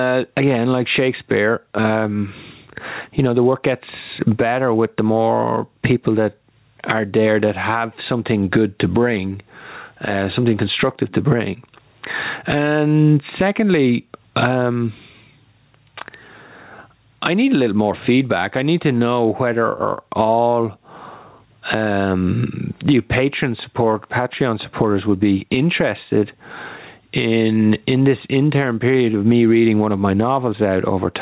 uh, again, like Shakespeare, um, you know, the work gets better with the more people that are there that have something good to bring, uh, something constructive to bring. And secondly, um, I need a little more feedback. I need to know whether or all um, you patron support, Patreon supporters would be interested in in this interim period of me reading one of my novels out over